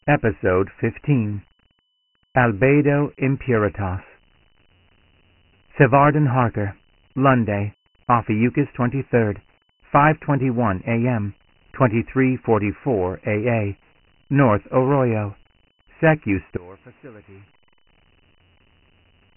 Episode 15 Albedo Impuritas. Sevardin Harker, Lunday, Ophiuchus 23rd, 521 a.m., 2344 AA, North Arroyo, Secustor Facility.